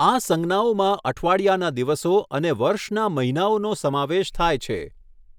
આ સંજ્ઞાઓમાં અઠવાડિયાના દિવસો અને વર્ષના મહિનાઓનો સમાવેશ થાય છે.